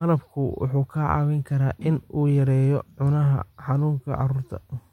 Malabku wuxuu kaa caawin karaa in uu yareeyo cunaha xanuunka carruurta.